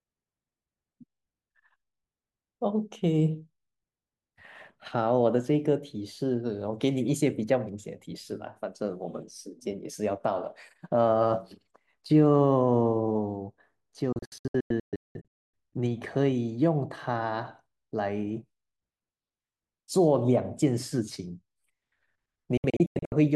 ？OK，好，我的这个提示，我给你一些比较明显的提示吧，反正我们时间也是要到了，呃，就就是你可以用它来做两件事情，你每一天都会